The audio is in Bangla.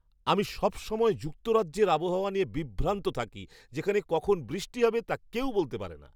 আমি সবসময় যুক্তরাজ্যের আবহাওয়া নিয়ে বিভ্রান্ত থাকি যেখানে কখন বৃষ্টি হবে তা কেউ বলতে পারে না।